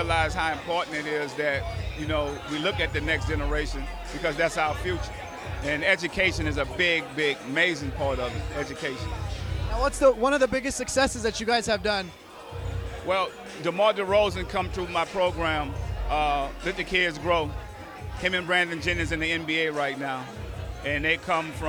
realize how important it is that you know we look at the next generation because that's our future. And education is a big, big, amazing part of it. Education. Now, what's the one of the biggest successes that you guys have done? Well, DeMar DeRozan come through my program, uh, Let the Kids Grow him and Brandon Jennings in the NBA right now, and they come